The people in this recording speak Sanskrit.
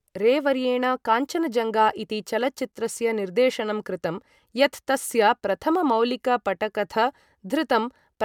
रे वर्येण काञ्चनजङ्गा इति चलच्चित्रस्य निर्देशनं कृतं यत् तस्य प्रथममौलिकपटकथ धृतं,